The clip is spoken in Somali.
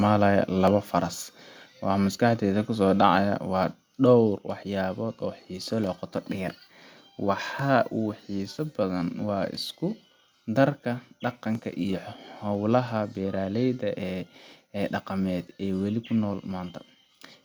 isticmaalaya labo faras, waxa maskaxdayda ku soo dhacaya dhowr waxyaalood oo xiiso leh oo qoto dheer. Waxa ugu xiisaha badan waa isku darka dhaqanka iyo howlaha beeraleyda ee dhaqameed oo weli nool maanta,